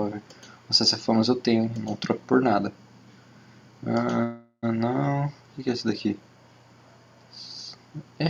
Nossa, essa fama eu tenho, não troco por nada. Ah, não. O que é isso daqui? É